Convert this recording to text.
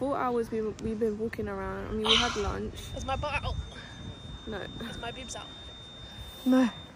four hours we, we've been walking around. I mean, we had lunch. Is my butt out? No. Is my boobs out? No.